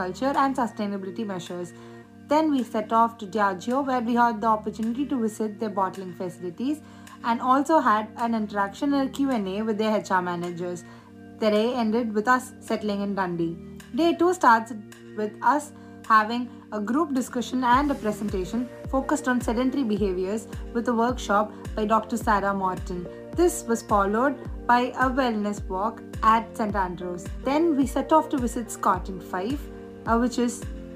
culture, and sustainability measures. Then we set off to Diageo, where we had the opportunity to visit their bottling facilities and also had an interaction and Q&A with their HR managers. The day ended with us settling in Dundee. Day 2 starts with us having a group discussion and a presentation focused on sedentary behaviors with a workshop by Dr. Sarah Morton. This was followed by a wellness walk at St. Andrews. Then we set off to visit Scott and Fyfe, uh, which is